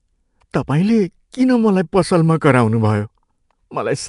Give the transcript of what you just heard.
तपाईँले किन मलाई पसलमा कराउनुभयो, मलाई